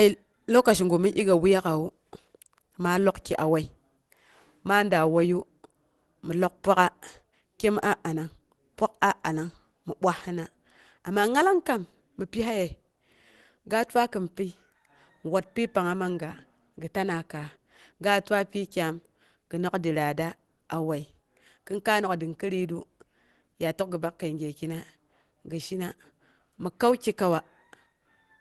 Aye, lokaci gu min ti iga wuyak'awu, ma lokki a wai maa daa waiyu, mi lok pwaida, kyem aa anang, pwak a anang mi ɓwashina ama ngalang kam mi pihaye, ga tua kinpyi, mi wat pyi pangnga mam ga, gi tana kaas, ga tua pyi kyam, gi nok dilaadra a wai, kinkai nok dinkiritu ya tək gi ɓak kəi gyekina gi shina, mi kanki kauwa,